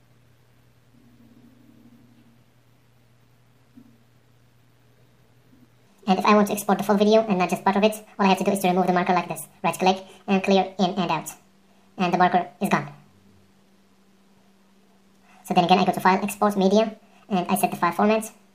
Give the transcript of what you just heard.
and if I want to export the full video and not just part of it all I have to do is to remove the marker like this right click and clear in and out and the marker is gone so then again I go to file export media and I set the file format